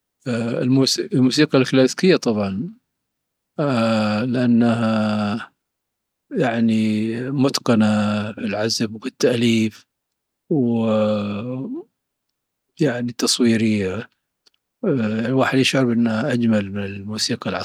الموسيـ، الموسيقى الكلاسيكية طبعا، لأنها يعني متقنة في العزف والتأليف و تصويرية والواحد يشعر أنها أجمل من الموسيقى